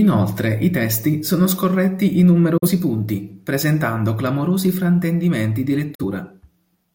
Inoltre i testi sono scorretti in numerosi punti presentando clamorosi fraintendimenti di lettura.